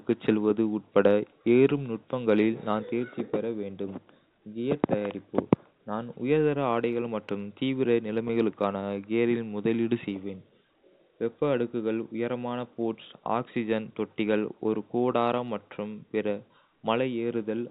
செல்வது உட்பட ஏறும் நுட்பங்களில் நான் தேர்ச்சி பெற வேண்டும். கியர் தயாரிப்பு: நான் உயர்தர ஆடைகள் மற்றும் தீவிர நிலைமைகளுக்கான கியரில் முதலீடு செய்வேன்—வெப்ப அடுக்குகள், உயரமான பூட்ஸ், ஆக்ஸிஜன் தொட்டிகள், ஒரு கூடாரம் மற்றும் பிற மலையேறுதல்